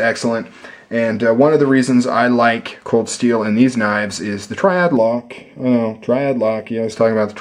excellent. And uh, one of the reasons I like cold steel in these knives is the triad lock. Oh no, triad lock, you always talking about the